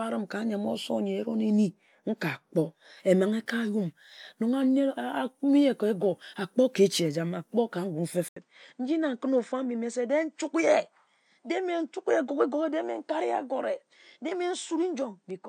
abat-ram ka nyiam-oso-ehron-ehni, nka kpor emmanghe eka yum nong a kunmi ye ka egore, akpor ka echi ejama, akpor ka ngun feb-feb nji na nkǝn ofu-ambi mme se de-e nchukgine. De-e mme nchukgihe gog-ge-gog-eh, de-e mme nkari ye agore,